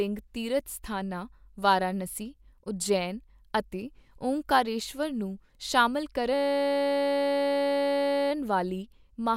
ਲਿੰਗ ਤੀਰਥ ਸਥਾਨਾਂ - ਵਾਰਾਣਸੀ, ਉਜੈਨ ਅਤੇ ਓਅੰਕਾਰੇਸ਼ਵਰ ਨੂੰ ਸ਼ਾਮਿਲ ਕਰਨ ਵਾਲੀ